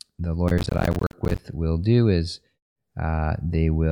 the lawyers that I work with will do is uh, they will